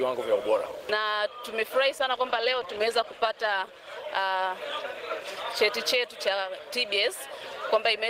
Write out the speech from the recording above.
viwango vya ubora, na tumefurahi sana kwamba leo tumeweza kupata uh, cheti chetu cha TBS kwamba imeweza